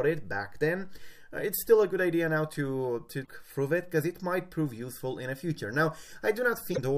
it back then. Uh, it's still a good idea now to, to look through it, because it might prove useful in the future. Now, I do not think Pandora